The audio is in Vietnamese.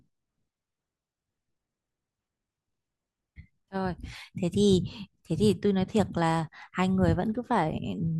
Rồi, thế thì thế thì tôi nói thiệt là hai người vẫn cứ phải